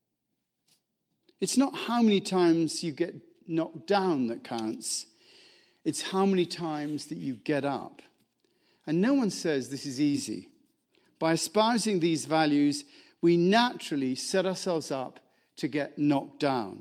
It's not how many times you get knocked down that counts, it's how many times that you get up. And no one says this is easy. By espousing these values, we naturally set ourselves up to get knocked down.